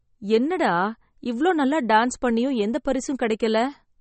என்னடா இவ்ளோ நல்லா டான்ஸ் பண்ணியும் எந்த பரிசும் கிடைக்கல.